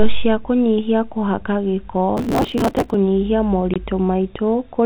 cia kũnyihia kũhaka gĩko, no cihote kũnyihia moritũ maitũ kũrĩ